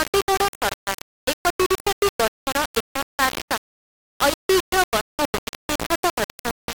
ଚଣ୍ଡିଗଡ଼ ସରକାର ଏକତିରିଶଟି ଗଛର ଏକ ତାଲିକାକୁ ଐତିହ୍ୟ ଗଛ ବୋଲି ଚିହ୍ନଟ କରିଛନ୍ତି ।